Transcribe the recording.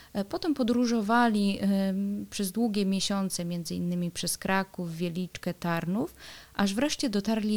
E, potem podróżowali e, przez długie miesiące, między innymi przez Kraków, Wieliczkę, Tarnów, aż wreszcie dotarli